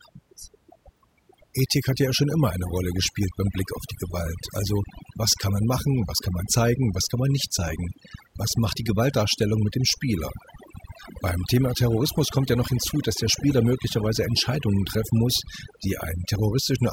ist. Ethik hat ja schon immer eine Rolle gespielt beim Blick auf die Gewalt. Also was kann man machen, was kann man zeigen, was kann man nicht zeigen, was macht die Gewaltdarstellung mit dem Spieler. Beim Thema Terrorismus kommt ja noch hinzu, dass der Spieler möglicherweise Entscheidungen treffen muss, die einen terroristischen